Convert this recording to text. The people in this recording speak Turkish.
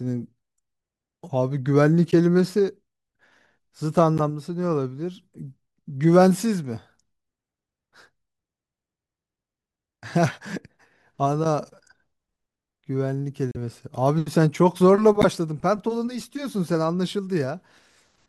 abi güvenlik kelimesi Zıt anlamlısı ne olabilir? Güvensiz mi? Ana güvenli kelimesi. Abi sen çok zorla başladın. Pantolonu istiyorsun sen anlaşıldı ya.